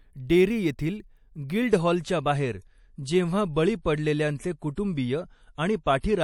dairy येथील गिल्डहॉलच्या बाहेर जेव्हा बळी पडलेल्यांचे कुटुंबीय आणि पाठीराखे